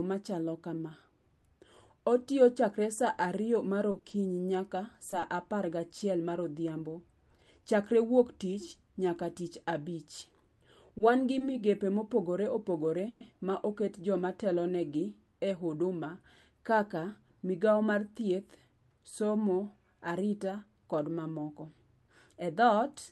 machalo kama. Otiyo chakre saa ariyo mar okinyi nyaka saa apar gachiel mar odhiambo, chakre wuok tich nyaka tich abich. Wan gi migepe mopogore opogore ma oket joma telo negi e Huduma kaka migao mar thieth, somo, arita kod mamoko. E dhoot,